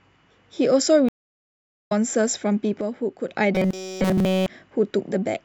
he also responses from people who could identify the man who took the bag